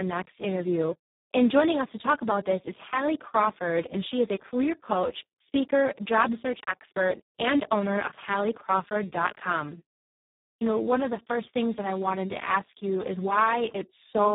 next interview. And joining us to talk about this is Hallie Crawford, and she is a career coach, speaker, job search expert, and owner of HallieCrawford.com. You know, one of the first things that I wanted to ask you is why it's so